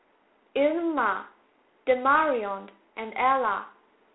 Ilma Demarion and Ella